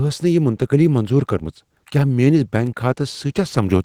ٲس نہٕ یہ مُنتقلی منظور كٔرمٕژ۔ کیٛاہ میٲنِس بیٚنٛک كھاتس سۭتۍ چھا سمجھوتہٕ